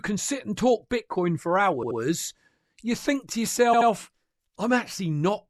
can sit and talk Bitcoin for hours, you think to yourself, I'm actually not